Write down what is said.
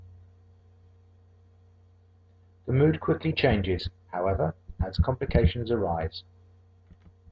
The mood quickly changes, however, as complications arise.